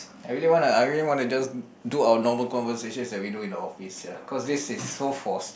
I really want a I really wanna just do our normal conversation that we do in the office sia cause this is so forced